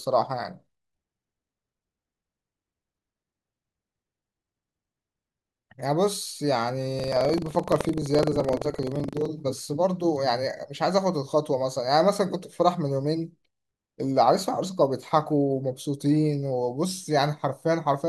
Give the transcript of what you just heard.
الصراحة يعني. يعني بص يعني انا بقيت بفكر فيه بزياده زي ما قلت لك اليومين دول بس برضو يعني مش عايز اخد الخطوه مثلا يعني مثلا كنت في فرح من يومين العريس والعروسة كانوا بيضحكوا ومبسوطين وبص يعني حرفيا حرفيا